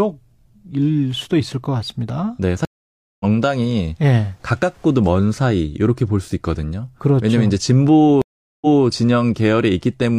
굴욕일 수도 있을 것 같습니다. 네, 사실 정당이 네. 가깝고도 먼 사이 이렇게 볼 수 있거든요. 그렇죠. 왜냐면 이제 진보 진영 계열이 있기